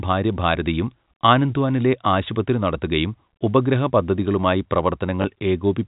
ഭാര്യ ഭാരതിയും, ആനന്ദ്വാനിലെ ആശുപത്രി നടത്തുകയും ഉപഗ്രഹ പദ്ധതികളുമായി പ്രവർത്തനങ്ങൾ